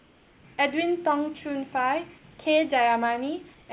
Edwin Tong Chun Fai K Jayamani